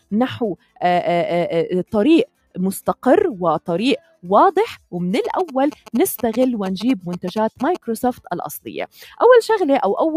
نحو آه، آه، آه، طريق مستقر وطريق واضح ومن الأول نستغل ونجيب منتجات مايكروسوفت الأصلية أول شغلة أو أول